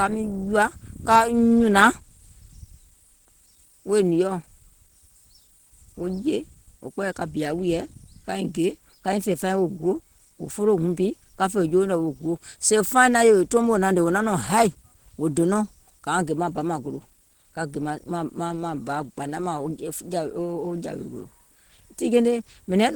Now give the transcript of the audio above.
ka miŋ jùȧ, ka nyùnȧŋ wèè nìeɔ̀, wo jè, wò kpɛɛyɛ̀ ka bìȧ wùìyèɛ kaiŋ gè kaiŋ fè faiŋ wo guò, wò folo wuŋ bi ka fè jeuŋ nɛ̀ wo guò, sèè faiŋ naŋ yèwè toomo naŋ hnè wò naŋ nɔŋ haì, wò dè nɔŋ kȧuŋ gè ba mȧŋ gòlò, ka gè maŋ ba gbȧnaŋ mȧŋ wo jȧwè gòlò, tiŋ jeiŋ ne mìŋ naiŋ